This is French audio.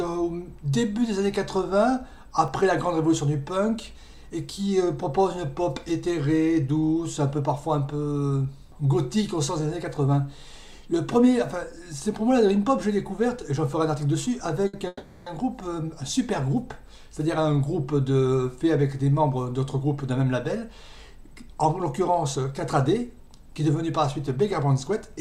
au début des années 80, après la grande révolution du punk, et qui euh, propose une pop éthérée, douce, un peu parfois un peu euh, gothique au sens des années 80. Le premier, enfin, c'est pour moi la Dream Pop, je j'ai découverte, et j'en ferai un article dessus, avec un groupe, euh, un super groupe, c'est-à-dire un groupe de, fait avec des membres d'autres groupes d'un même label, en l'occurrence 4AD, euh, qui est devenu par la suite Bega Brown Squat,